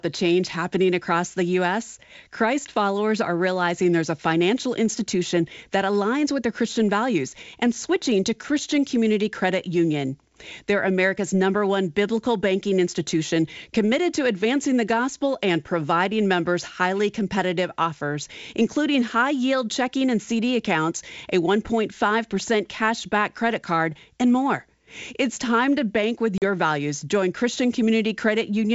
the change happening across the U.S.? Christ followers are realizing there's a financial institution that aligns with their Christian values and switching to Christian Community Credit Union. They're America's number one biblical banking institution committed to advancing the gospel and providing members highly competitive offers, including high yield checking and CD accounts, a 1.5% cash back credit card, and more. It's time to bank with your values. Join Christian Community Credit Union